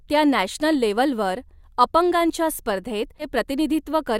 त्या नॅशनल लेव्हलवर अपंगांच्या स्पर्धेत प्रतिनिधित्व